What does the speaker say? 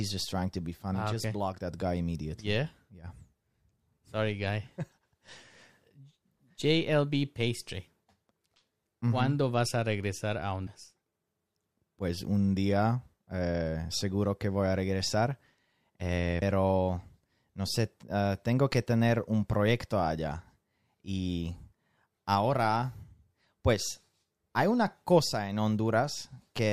he's just trying to be funny. Ah, just block that guy immediately. Yeah? Yeah. Sorry, guy. JLB Pastry. Mm -hmm. ¿Cuándo vas a regresar a Honduras? pues un día eh, seguro que voy a regresar, eh, pero no sé, eh, tengo que tener un proyecto allá. Y ahora, pues hay una cosa en Honduras que